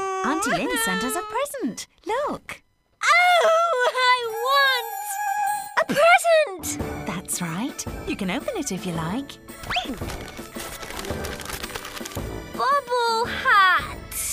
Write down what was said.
Auntie Lynn sent us a present. Look. That's right. You can open it if you like. Bubble hats!